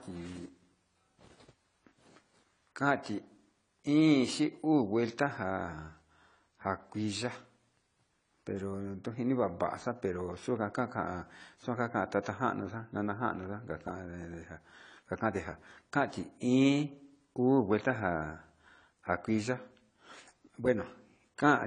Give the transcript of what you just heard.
kanti, kanti iin xhin uu vuelta nja njakuiya prto ndojini vavaxa pero xunga ka'an xunjajan tanjano na nda najande ndeja njakan ndeja kanti iin uu vuelta nja njakuiya bueno kanti